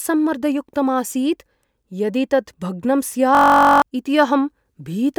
जनसम्मर्दयुक्तम् आसीत्, यदि तत् भग्नं स्याद् इति अहं भीतः